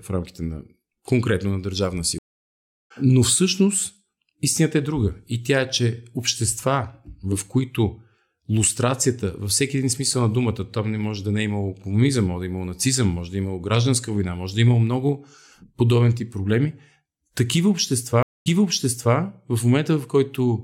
в рамките на конкретно на държавна сигурност. Но всъщност истината е друга. И тя е, че общества, в които лустрацията, във всеки един смисъл на думата, там не може да не е имало комунизъм, може да е имало нацизъм, може да е имало гражданска война, може да е имало много подобен тип проблеми. Такива общества, в момента в който